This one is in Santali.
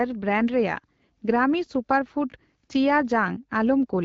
ᱵᱨᱟᱱᱰ ᱨᱮᱭᱟᱜ ᱜᱨᱟᱢᱤ ᱥᱩᱯᱟᱨᱯᱷᱩᱰ ᱪᱤᱭᱟ ᱡᱟᱝ ᱟᱞᱚᱢ ᱠᱩᱞᱟ